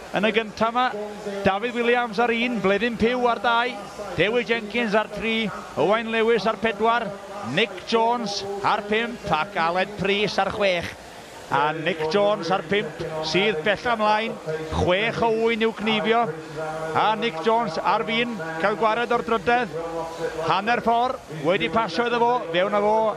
yn y gyntaf yma. David Williams ar un, Bledyn Pew ar dau, Dewi Jenkins ar tri, Owain Lewis ar pedwar, Nick Jones ar pimp ac Aled Pris ar chwech a Nick Jones ar 5 sydd bell ymlaen 6 o 1 i'w gnifio a Nick Jones ar fi'n cael gwared o'r drydedd hanner ffordd wedi pasio iddo fo fewn o fo